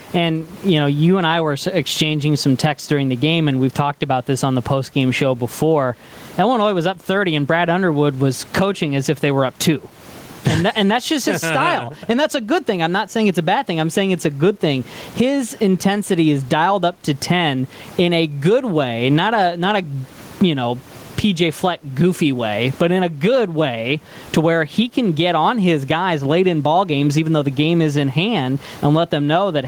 And you know, you and I were exchanging some texts during the game, and we've talked about this on the post game show before. Illinois was up 30, and Brad Underwood was coaching as if they were up two and that, and that's just his style, and that's a good thing. I'm not saying it's a bad thing. I'm saying it's a good thing. His intensity is dialed up to ten in a good way, not a not a you know PJ Fleck goofy way, but in a good way to where he can get on his guys late in ball games, even though the game is in hand, and let them know that